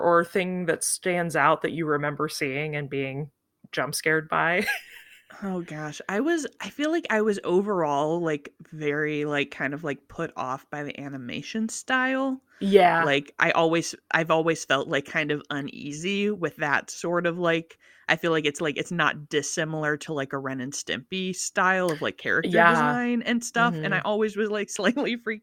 or thing that stands out that you remember seeing and being jump scared by? Oh gosh, I was I feel like I was overall like very like kind of like put off by the animation style yeah like i always i've always felt like kind of uneasy with that sort of like i feel like it's like it's not dissimilar to like a ren and stimpy style of like character yeah. design and stuff mm-hmm. and i mm-hmm. always was like slightly freaked